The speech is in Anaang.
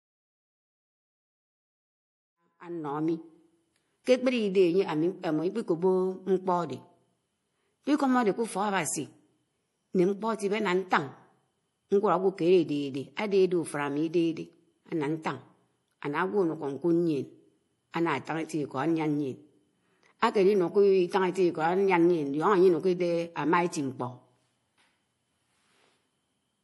ñte kpe kaka ãgwo̱ ko̱pse ũfan ãmi ãkenam ãno̱ mi. Ke ekpei d̄ehe ãnye, imo̱ ikpiko̱bo̱ ñkpo̱ ãde, k̄piko̱mo̱ ãde kũfo̱k Awasi, mm̃e ñkpo̱ atibe ãnna ñtan ñgwo̱d ãgwo̱ kẽd ãdede, ãdedẽ ũfan ãmi īdede, ãnña ntang āgwo̱ ãkude ȳien a̱la atang ẽtti iko̱ alian ȳien. Amalinuko̱ itang ẽtti iko̱ īlian ȳien, ñlo̱ho̱ ãnye inuko̱ íde ãma ẽtti ñkpo̱.